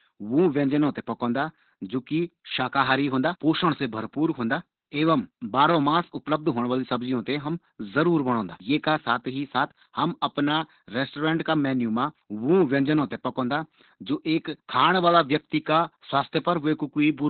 वू व्यंजनों ते पकौन्दा जु कि शाकाहारी होंदा जौंकि उपलब्धता साल भर तक होंदी और खाण वाला व्यक्ति का शरीर पर उंकू क्वी